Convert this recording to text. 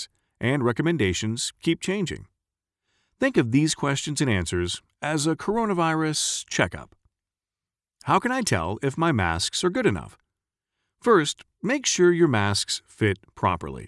and recommendations keep changing. Think of these questions and answers as a coronavirus checkup. How can I tell if my masks are good enough? First, make sure your masks fit properly.